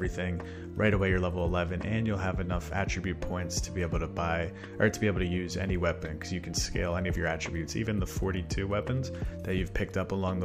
everything right away you're level 11 and you'll have enough attribute points to be able to buy or to be able to use any weapon because you can scale any of your attributes even the 42 weapons that you've picked up along the